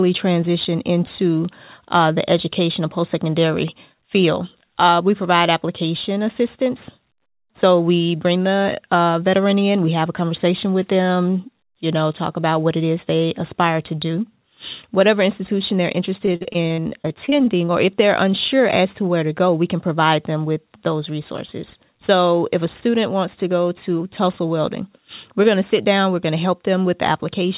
transition into uh, the education post secondary field. Uh, we provide application assistance. So we bring the uh, veteran in, we have a conversation with them, you know, talk about what it is they aspire to do whatever institution they're interested in attending, or if they're unsure as to where to go, we can provide them with those resources. So if a student wants to go to Tulsa Welding, we're going to sit down, we're going to help them with the application,